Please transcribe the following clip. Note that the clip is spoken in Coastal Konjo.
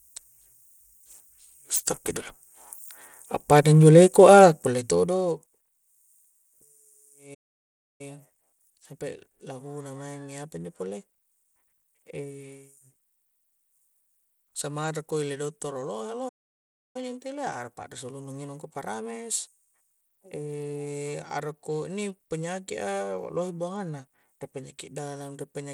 appada injo leko a kulle todo' sumpae lahuna maingi apanjo pole samang arakko ile dottoro loh-lohe ji intu ile iya arak pakrisi ulunnu nginung ko paramex arakko inni penyakit a lohe buangang a riek penyakit dalam riek